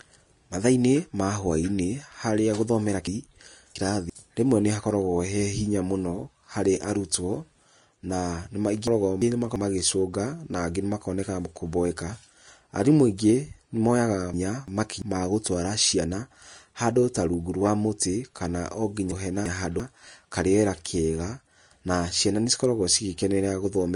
Mathaĩnĩ ma hwainĩ harĩa gũthomera kĩrathi, rĩmwe nĩ hakoragwo he hinya mũno harĩ arũtwo na maingĩ nĩmakoragwo magĩcunga na angĩ kwoneka kũboeka, arimũ aingĩ nĩmoyaga makinya magũtwara ciana handũ ta rungu rwa mũtĩ kana onginya hadũ hena karĩera kega na ciana nĩ cikoragwo cigĩkenerera gũthomera